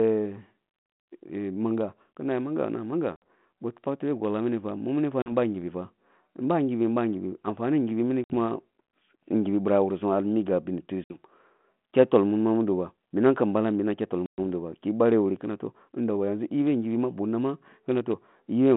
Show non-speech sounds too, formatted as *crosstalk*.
*hesitation* manga ki nabi manga na mumini fia ɓaghibi nibaghibi anfane nghibi mini kuma ngibi birah ah wursum bah migi ah bene tirsum kyada tol munma mudoba ki barewuri kina toh tunda yanʒu eh bareh wuri eh yibe ngibi bun nama eh yibe